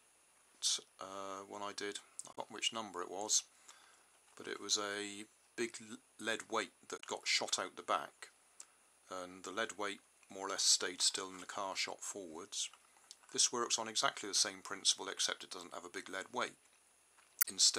uh, one I did, I've forgotten which number it was, but it was a big lead weight that got shot out the back and the lead weight more or less stayed still and the car shot forwards. This works on exactly the same principle except it doesn't have a big lead weight. Instead